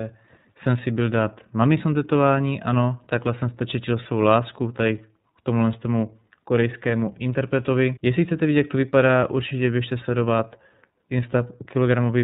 jsem si byl dát mami son tetování, ano, takhle jsem spečetil svou lásku tady k tomu tomu korejskému interpretovi. Jestli chcete vidět, jak to vypadá, určitě běžte sledovat insta kilogramový